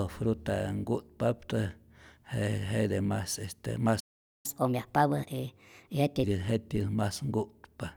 fruta nku'tpaptät je jete mas este mas omyajpapä y jet'tyitä kjet'tyität mas nku'tpa.